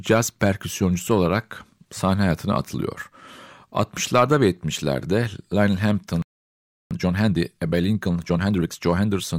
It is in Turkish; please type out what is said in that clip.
caz perküsyoncusu olarak sahne hayatına atılıyor. 60'larda ve 70'lerde Lionel Hampton, John Handy, Abba Lincoln, John Hendricks, Joe Henderson,